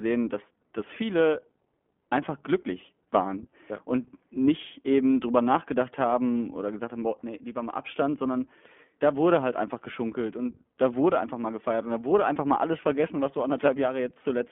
angesehen, dass, dass viele einfach glücklich waren ja. und nicht eben drüber nachgedacht haben oder gesagt haben, boah, nee, lieber mal Abstand, sondern da wurde halt einfach geschunkelt und da wurde einfach mal gefeiert und da wurde einfach mal alles vergessen, was so anderthalb Jahre jetzt zuletzt